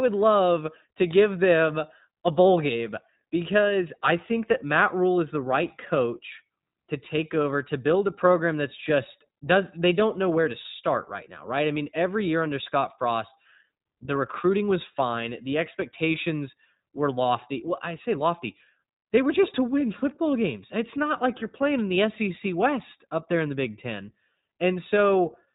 would love to give them a bowl game because I think that Matt Rhule is the right coach to take over to build a program that's just does they don't know where to start right now, right? I mean, every year under Scott Frost, the recruiting was fine, the expectations were lofty. Well, I say lofty. They were just to win football games. It's not like you're playing in the SEC West up there in the Big Ten. And so